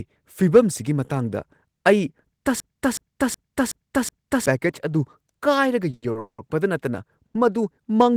ꯐꯤꯚꯝꯁꯤꯒꯤ ꯃꯇꯥꯡꯗ ꯑꯩ ꯇꯁꯦꯡꯅ ꯄꯦꯛꯀꯦꯖ ꯑꯗꯨ ꯀꯥꯢꯔꯒ ꯌꯧꯔꯛꯄꯗ ꯅꯠꯇꯅ ꯃꯗꯨ